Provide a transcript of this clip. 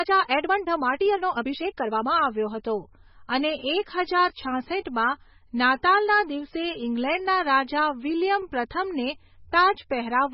Raja Edmund the માર્ટિયરનો અભિષેક કરવામાં આવ્યો હતો અને એક હજાર છાસઠમાં નાતાલના દિવસે ઇંગ્લેન્ડના રાજા વિલિયમ પ્રથમને તાજ